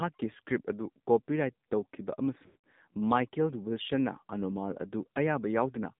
ꯃꯍꯥꯛꯀꯤ ꯁꯀ꯭ꯔꯤꯄ ꯑꯗꯨ ꯀꯣꯄꯤꯔꯥꯏꯠ ꯇꯧꯈꯤꯕ ꯑꯃꯁꯨꯡ ꯃꯥꯏꯀꯦꯜ ꯋꯤꯜꯁꯟꯅ ꯑꯅꯣꯝꯃꯜ ꯑꯗꯨ ꯑꯌꯥꯕ ꯌꯥꯎꯗꯅ